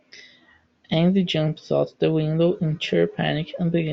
Andy jumps out the window in sheer panic and begins